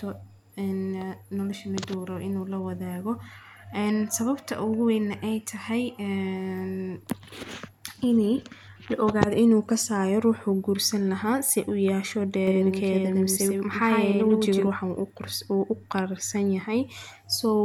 nolosha midda uu rabo in uu la wadaago. Sababta ugu weynna ay tahay in la ogaado in uu ka saxo ruuxa uu guursan lahaa. Saay u yasho dareenkeeda, maxaa yeelay wajiga ruuxaasi wuu u qarsoon yahay.